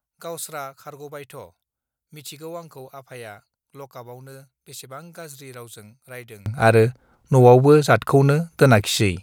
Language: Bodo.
गावस्त्रा खारगबायथ मिथिगौ आंखौ आफाया लकाफआवनो बेसेबां गज्रि रावजों रायदों आरो नआवबो जातखौनो दोनाखिसै